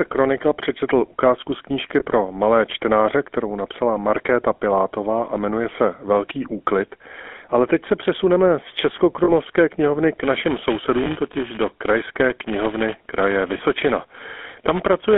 Kronika přečetl ukázku z knížky pro malé čtenáře, kterou napsala Markéta Pilátová a jmenuje se Velký úklid. Ale teď se přesuneme z Českokrumlovské knihovny k našim sousedům, totiž do Krajské knihovny kraje Vysočina. Tam pracuje